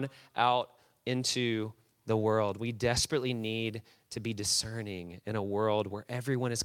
out into the world. We desperately need to be discerning in a world where everyone is